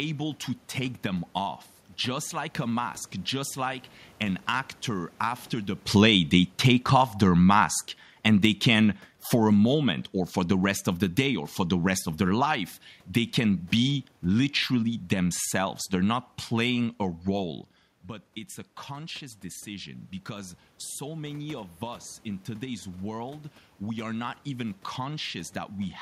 able to take them off. Just like a mask, just like an actor after the play, they take off their mask and they can for a moment or for the rest of the day or for the rest of their life, they can be literally themselves. They're not playing a role, but it's a conscious decision because so many of us in today's world, we are not even conscious that we